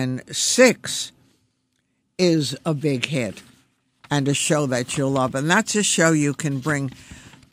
And Six is a big hit and a show that you'll love. And that's a show you can bring